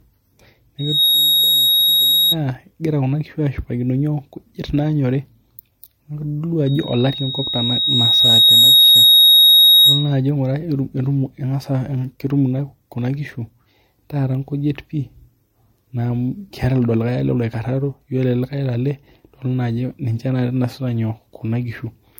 Yiolo embae naitiship oleng naa egira kuna kishu aashipakino nyoo, nkujit naanyori. Neeku kitodolu ajo olari enkop inasaa tena pisha. Nidol naa ajo ketum kuna kishu taata nkujit pii naa amu keetae lido likae ale loikarraro, yiolo ele likae lale nidol naa ajo ninye inosita nyoo, kuna kishu.